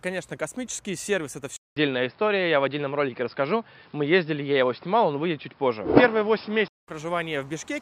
конечно, космические, сервис это все отдельная история, я в отдельном ролике расскажу. Мы ездили, я его снимал, он выйдет чуть позже. Первые 8 месяцев проживания в Бишкеке